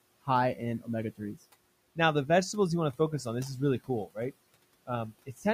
high in omega 3s. Now, the vegetables you want to focus on, this is really cool, right? Um, it's